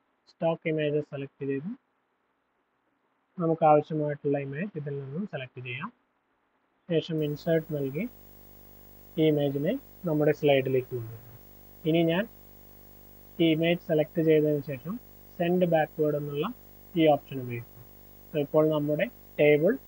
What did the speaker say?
stock image select ചെയ്ത് നമുക്ക് ആവശ്യമായിട്ടുള്ള ഇമേജ് ഇതിൽ നിന്നും സെലക്ട് ചെയ്യാം ശേഷം ഇൻസേർട്ട് നൽകി ഈ ഇമേജിനെ നമ്മുടെ സ്ലൈഡിലേക്ക് കൊണ്ടുവരാം ഇനി ഞാൻ ഈ ഇമേജ് സെലക്ട് ചെയ്തതിന് ശേഷം സെൻഡ് ബാക്ക്വേഡ് എന്നുള്ള ഈ ഓപ്ഷൻ ഉപയോഗിക്കും ഇപ്പോൾ നമ്മുടെ ടേബിൾ